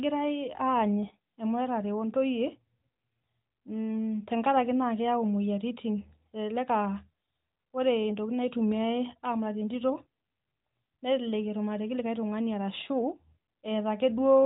kegirae aany emuratare oo ntoyie, tenkaraki naa keyau imoyiaritin. elelek aa ore ntokitin naitumiae aamuratie entito, nelelek etumuratieki likae tung'ani ashu ake duo